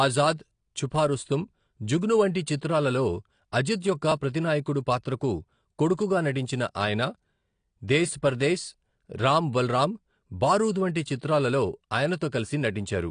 ఆజాద్, ఛుపా రుస్తుం, జుగ్ను వంటి చిత్రాలలో అజిత్ యొక్క ప్రతినాయకుడు పాత్రకు కొడుకుగా నటించిన ఆయన, దేస్ పర్దేస్, రామ్ బలరామ్, బారూద్ వంటి చిత్రాలలో ఆయనతో కలిసి నటించారు.